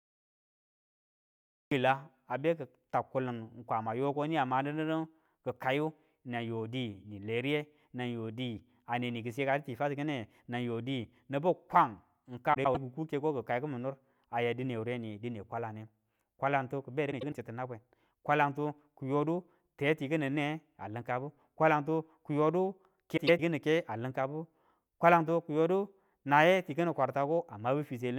nibu bwila, a be ki ta kulin didu kwama yo ko niyang madin didu ki kaiyu nanyoni a le riye nanyo ni aneni ki sika du ti fatikinewe nan yo di nibu kwan kawure kiku keko ki kai kimin nur, a ya dine wureni ye? dine kwalan, kwalan to kiyodu ke tikini ne a linkabu kwalantu kiyodu ke ikini ke a likabu kwalantu kiyodu naye tikini kwartako a mabu fiswe